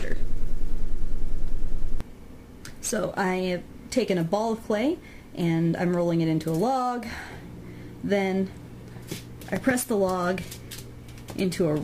So I have taken a ball of clay and I'm rolling it into a log. Then I press the log into a